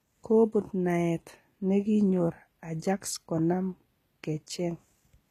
Kobun naet nekinyor Ajax konam kecheng'.